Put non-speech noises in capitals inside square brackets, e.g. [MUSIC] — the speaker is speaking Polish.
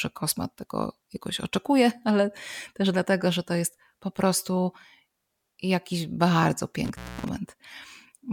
że kosmat tego jakoś oczekuje, [LAUGHS] ale też dlatego, że to jest po prostu jakiś bardzo piękny moment.